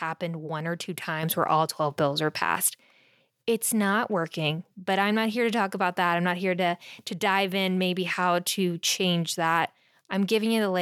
happened one or two times where all 12 bills are passed it's not working but i'm not here to talk about that i'm not here to to dive in maybe how to change that i'm giving you the lay